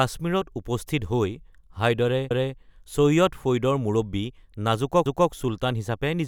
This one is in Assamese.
কাশ্মীৰত উপস্থিত হৈ হাইদাৰে ছৈয়দ ফৈদৰ মুৰব্বী নাজুকক চুলতান হিচাপে